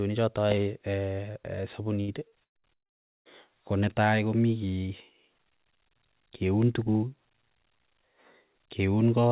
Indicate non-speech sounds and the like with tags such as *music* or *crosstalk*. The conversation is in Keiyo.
chotok ae *hesitation* ee sapunit, ko netai komi ki keun tukuk, keun koot,